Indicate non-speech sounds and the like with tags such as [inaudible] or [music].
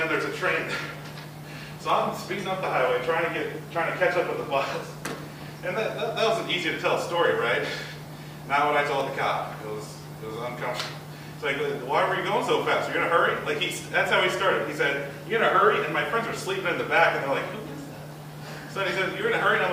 then there's a train [laughs] So I'm speeding up the highway, trying to get, trying to catch up with the bus. And that, that, that wasn't easy to tell a story, right? Not what I told the cop. It was, it was uncomfortable. It's like, why were you going so fast? you Are gonna hurry? Like he, that's how he started. He said, you're gonna hurry? And my friends were sleeping in the back, and they're like, who is that? So he said, you're gonna hurry? And I'm